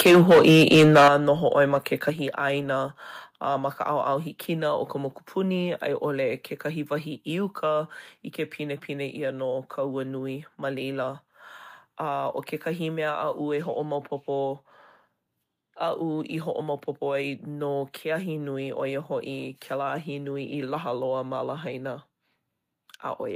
Keu hoʻi inā noho ʻoe ma kekahi ʻāina ma ka ʻaoʻao hikina o ka mokupuni, a i ʻole, kekahi wahi i uka, ʻike pinepine ʻia nō ka ua nui ma laila. A ʻo kekahi mea aʻu e hoʻomaopopo…aʻu i hoʻomaopopo ai no ke ahi nui, ʻo ia hoʻi kēlā ahi nui i laha loa ma Lahaina. ʻĀ ʻo